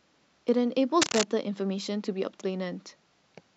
it enables better information to be obtained complainant